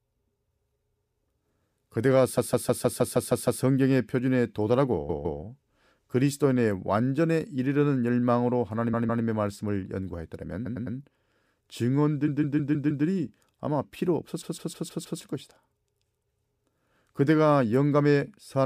그대가 성경의 표준에 도달하고 그리스도인의 완전에 이르려는 열망으로 하나님의 말씀을 연구하였더라면 증언들이 아마 필요 없었을 것이다. 그대가 영감의